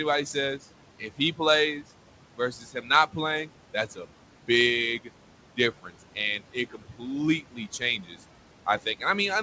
anybody says. If he plays versus him not playing, that's a big difference. And it completely changes, I think. I mean, I